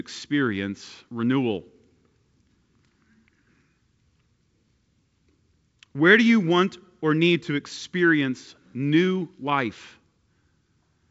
experience renewal? Where do you want or need to experience new life?